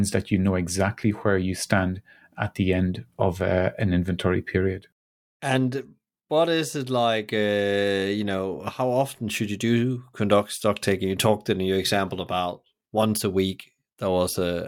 that you know exactly where you stand at the end of uh, an inventory period. And what is it like? Uh, you know, how often should you do conduct stock taking? You talked in your example about once a week. There was a,